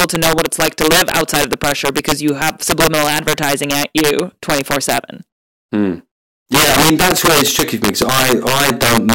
to know what it's like to live outside of the pressure because you have subliminal advertising at you 24/7. Hmm. Yeah, I mean that's where it's tricky for me because I I don't